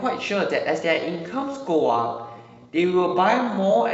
quite sure that as their incomes go up they will buy more